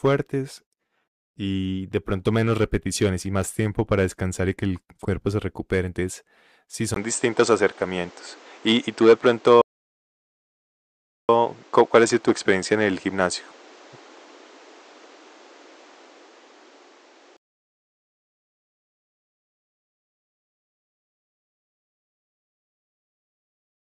fuertes y de pronto menos repeticiones y más tiempo para descansar y que el cuerpo se recupere. Entonces, sí, son distintos acercamientos. Y, y tú de pronto, cu- ¿cuál ha sido tu experiencia en el gimnasio?